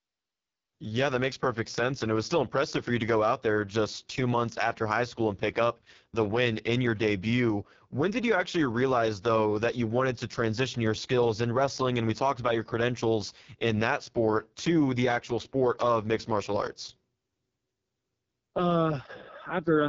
Yeah, that makes perfect sense. And it was still impressive for you to go out there just two months after high school and pick up the win in your debut. When did you actually realize, though, that you wanted to transition your skills in wrestling? And we talked about your credentials in that sport to the actual sport of mixed martial arts. Uh, after